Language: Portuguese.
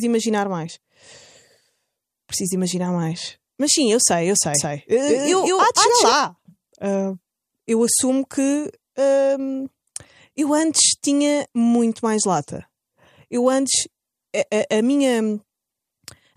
de imaginar mais. Preciso de imaginar mais. Mas sim, eu sei, eu sei. Eu, eh, eu há de chegar lá. Uh, eu assumo que uh, eu antes tinha muito mais lata. Eu antes a, a, a minha